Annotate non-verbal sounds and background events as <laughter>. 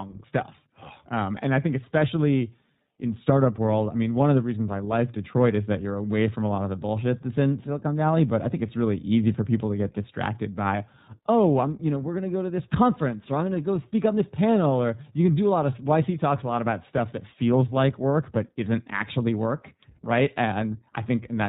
wrong stuff. <sighs> Um, and I think, especially in startup world, I mean, one of the reasons I like Detroit is that you're away from a lot of the bullshit that's in Silicon Valley. But I think it's really easy for people to get distracted by, oh, I'm, you know, we're going to go to this conference or I'm going to go speak on this panel or you can do a lot of YC talks a lot about stuff that feels like work, but isn't actually work. Right. And I think and